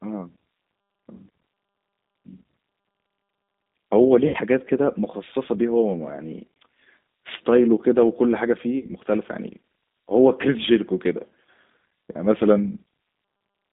آه. آه. هو ليه حاجات كده مخصصة بيه هو يعني ستايله كده وكل حاجة فيه مختلفة يعني هو كريس جيركو كده يعني مثلا